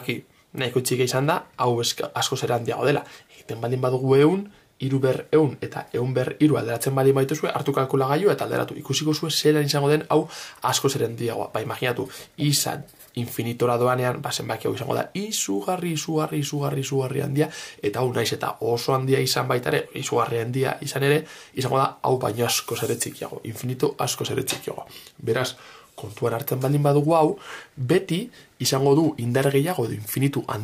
nahiko txik izan da, hau asko zer handiago dela. Egiten baldin badugu eun, iru ber eun, eta eun ber iru alderatzen baldin baditu zuen, hartu kalkula eta alderatu. Ikusiko zuen zelan izango den, hau asko zer handiagoa. Ba, imaginatu, izan infinitora doanean, ba, zenbaki hau izango da, izugarri, izugarri, izugarri, izugarri handia, eta hau naiz eta oso handia izan baitare, izugarri handia izan ere, izango da, hau baino asko zer txikiago, infinito asko zer txikiago. Beraz, kontuan hartzen baldin badugu hau, beti izango du indar gehiago edo infinitu